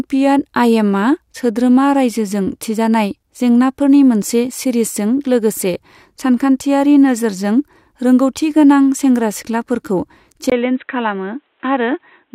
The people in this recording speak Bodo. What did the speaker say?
अलिम्पियाड आइएमअ सोद्रोमा राज्योजों थिजानाय जेंनाफोरनि मोनसे सिरिजजों लोगोसे सानखान्थियारि नोजोरजों रोंगौथिगोनां सेंग्रा सिख्लाफोरखौ चेलेन्ज खालामो, आरो